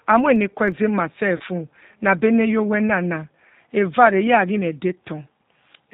hаmoinekue zema selfy anabe neyo wenang evare erafimede to